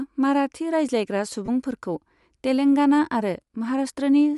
माराठि रायज्लायग्रा सुबुंफोरखौ तेलेंगाना आरो महाराष्ट्रनि